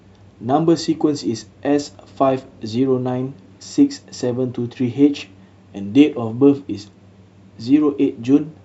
number sequence is S five zero nine six seven two three H and date of birth is zero eight June